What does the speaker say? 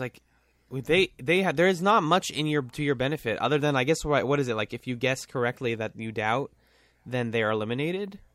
like they they have there is not much in your to your benefit other than I guess what what is it like if you guess correctly that you doubt then they are eliminated.